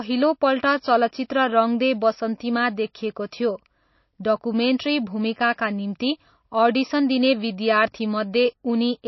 पहिलोपल्ट चलचित्र रङ दे बसन्तीमा देखिएको थियो, डकुमेन्ट्री भूमिकाका निम्ति अडिसन दिने विद्यार्थीमध्ये उनी